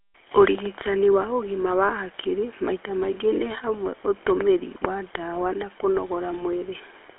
Ũrigitani wa ũgima wa hakiri maita maingĩ nĩ hamwe ũtũmĩri wa ndawa na kũnogora mwĩrĩ,